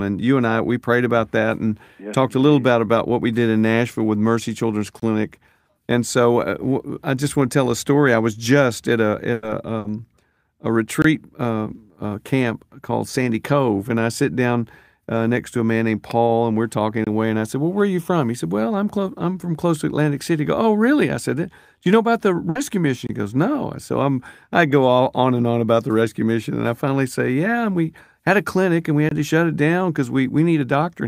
And you and I we prayed about that and yes, talked a little indeed. about about what we did in Nashville with Mercy Children's Clinic. And so uh, w- I just want to tell a story. I was just at a at a um, a retreat uh, uh, camp called Sandy Cove, and I sit down uh, next to a man named Paul, and we're talking away. And I said, "Well, where are you from?" He said, "Well, I'm I'm from close to Atlantic City." I go, "Oh, really?" I said, "Do you know about the rescue mission?" He goes, "No." So I'm I go all on and on about the rescue mission, and I finally say, "Yeah." And we had a clinic, and we had to shut it down because we we need a doctor.